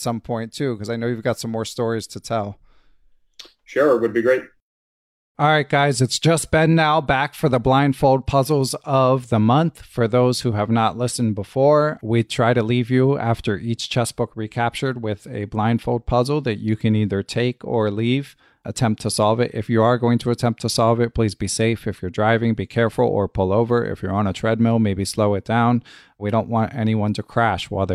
some point too, because I know you've got some more stories to tell. Sure, it would be great. All right, guys, it's just Ben now back for the blindfold puzzles of the month. For those who have not listened before, we try to leave you after each chess book recaptured with a blindfold puzzle that you can either take or leave attempt to solve it. If you are going to attempt to solve it, please be safe. If you're driving, be careful or pull over. If you're on a treadmill, maybe slow it down. We don't want anyone to crash while